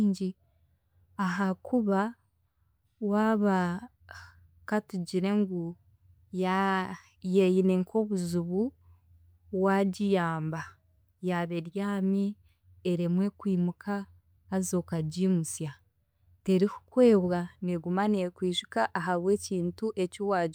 kwingi, ahaakuba waaba katungire ngu yeeyine nk'obuzibu waagiyamba, yaaba ebyami eremwe kwimuka haza okagiimusya terikukwebwa, neeguma neekwijuka ahabw'ekintu eki